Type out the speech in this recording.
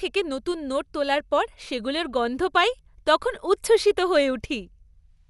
থেকে নতুন নোট তোলার পর সেগুলোর গন্ধ পাই, তখন উচ্ছ্বসিত হয়ে উঠি।